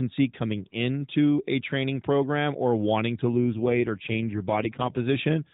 coming into a training program or wanting to lose weight or change your body composition.